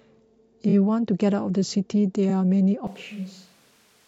if you want to get out of the city there are many options